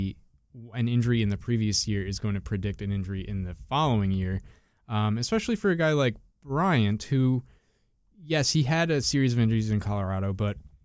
an injury in the previous year is going to predict an injury in the following year, um, especially for a guy like Bryant who yes, he had a series of injuries in Colorado, but